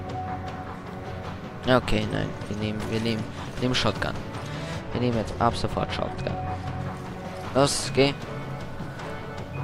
Okay, nein. Wir nehmen, wir nehmen, wir nehmen Shotgun. Wir nehmen jetzt ab sofort Shotgun. Los, geh.